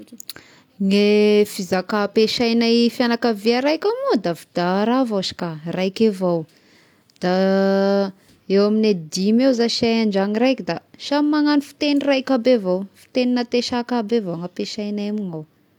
Ny fizaka ampiasaignay fianakavia raiky moa dafy da raha vao izy ka, raika avao, da eo amign'ny dimy eo zashy ay an-dragno raiky da samagnano fitegny raika aby avao, fitegnina antesaka aby avao no ampiasaignay amignao.